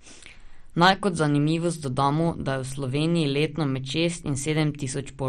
Naj kot zanimivost dodamo, da je v Sloveniji letno med šest in sedem tisoč